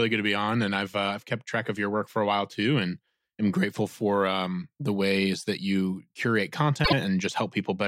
really good to be on, and I've uh, I've kept track of your work for a while too, and am grateful for um, the ways that you curate content and just help people